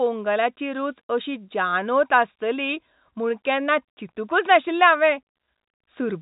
पोंगलाची रूच अशी जानोत आसतली म्हूण केन्ना चिंतूंकच नाशिल्लें हांवें. सुरबूस